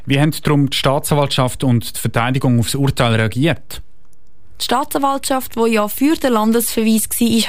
Wie haben darum die Staatsanwaltschaft und die Verteidigung auf das Urteil reagiert? Die Staatsanwaltschaft, die ja für den Landesverweis war,